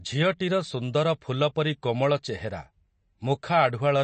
ଝିଅଟିର ସୁନ୍ଦର ଫୁଲପରି କୋମଳ ଚେହେରା, ମୁଖା ଆଢ଼ୁଆଳରେ,